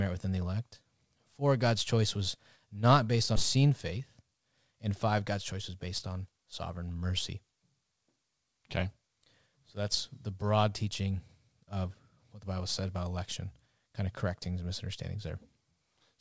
merit within the elect. Four, God's choice was not based on foreseen faith. And five, God's choice was based on sovereign mercy. Okay. So that's the broad teaching of what the Bible said about election, kind of correcting the misunderstandings there.